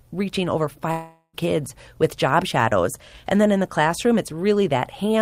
reaching over 500 kids with job shadows and then in the classroom it's really that